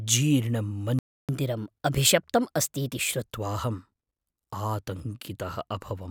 जीर्णं मन्दिरम् अभिशप्तम् अस्तीति श्रुत्वाहम् आतङ्कितः अभवम्।